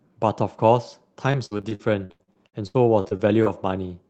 but of course times were different and so was the value of money